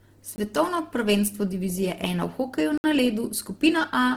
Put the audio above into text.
Svetovno prvenstvo divizije I v hokeju na ledu, skupina A,